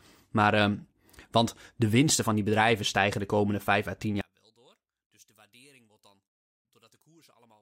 Maar, ehm, want de winsten van die bedrijven stijgen de komende 5 à 10 jaar wel door. Dus de waardering wordt dan, doordat de koersen allemaal